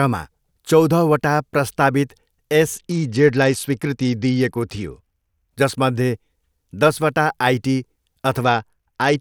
चौधवटा प्रस्तावित एसइजेडलाई स्वीकृति दिइएको थियो, जसमध्ये दसवटा आइटी अथवा